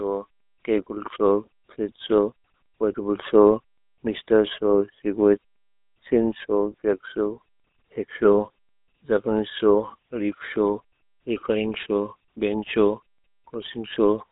केगुल् सो, फेद् सो, व्हितेबुल्ल् सो, मिस्तेर् सो, सिग्वित् सो। छिन् सो, च्रच्क् सो, एग्ग् saw, Japanese saw, rip saw, रेफेर्रिन्ग् सो, बेन्छ् सो, च्रोस्सिन्ग् सो,